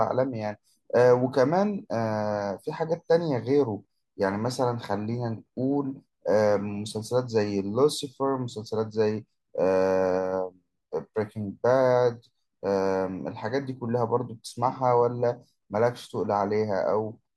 عالمي يعني آه وكمان آه في حاجات تانية غيره يعني مثلا خلينا نقول آه مسلسلات زي لوسيفر مسلسلات زي آه بريكنج باد آه الحاجات دي كلها برضو بتسمعها ولا مالكش تقول عليها أو